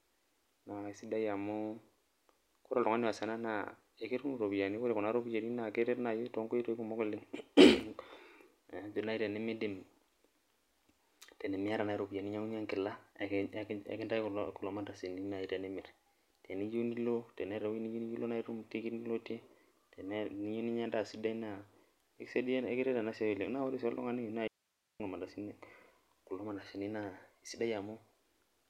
naa sidai mau ore oltungani oas ena naa eketum iropiyiani, ore kuna ropiyiani naa itum too nkoitoi kumok oleng. matejo naaji tenimidim, tenimiata naji iropiyiani ninyiang'unye enkila, ekintaiki kulo mantasini nai tenimir, teniyieu nilo, teneeta ewuei nilo nitum tikit niloitie, teniyieu ninyia edaaa sidai naa, ekiret ena siai oleng. naa ore oltungani sii naaji irmandasini, kulo mandasini naa sidai amu